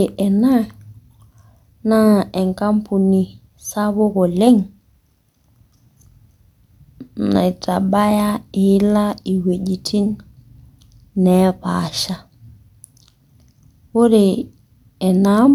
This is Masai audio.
ena na enkampuni sapuk oleng naitabaya iila wuejitin napaasha ore enaampuni